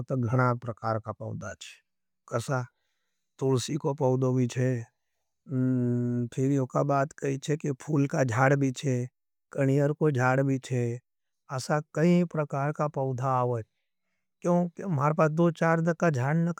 पता गणा प्रकार का पाउदा है, कसा, तुलसी को पाउदो भी है, फूल का जाड़ भी है, कनियर को जाड़ भी है, असा कहीं प्रकार का पाउदा आवहई।